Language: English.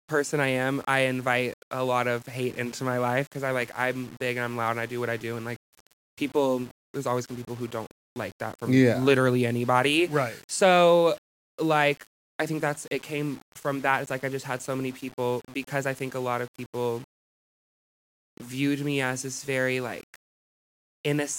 person i am i invite a lot of hate into my life because i like i'm big and i'm loud and i do what i do and like people there's always going to be people who don't like that from yeah. literally anybody right so like I think that's it came from that. It's like I've just had so many people because I think a lot of people viewed me as this very like